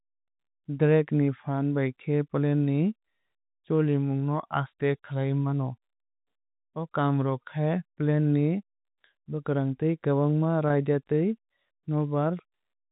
Drag ni phaan bai khe plane ni cholimung no aste khlai mano. O kaam rok khe plane ni bwkrangtwi kwbangma raidatwi nokbar